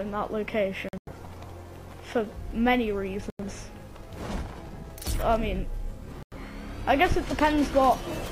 in that location. For many reasons. I mean, I guess it depends what...